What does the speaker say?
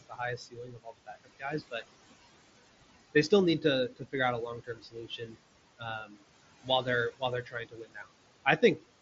the highest ceiling of all the backup guys, but they still need to to figure out a long term solution um, while they're while they're trying to win now. I think